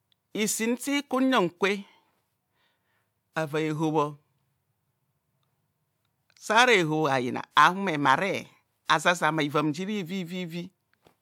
isin si ku uyen kwe ava ehobho sara ehob ayina ahumo emare azazama ivan ji ivivivi